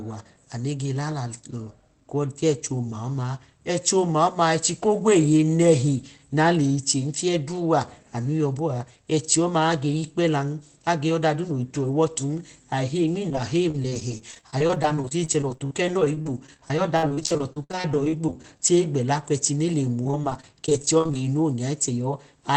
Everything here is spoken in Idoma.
anu nege lalọ, kechi oma ọmaa, echi oma ọma ẹchi kogroeye nehi, naleyi chen fiye du a, anu yọ bọ a, ẹchi ọma age yikpẹla age yọda du naji tọ iwọtum, aheyi nmino aheyi nlẹhẹ ayọ ọda nage chelọtu kẹnọ igbo, ayọ ọda nege chelọtu kada ọ igbo, chẹ egbela kwẹchi nele muwọ ọma, kẹchi eyimi onya ichẹ yọ